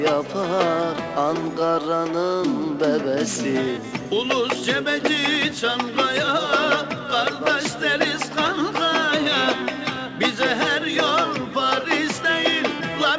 yapar Ankara'nın bebesi Ulus cebeci Çankaya Kardeş deriz Yol Paris değil La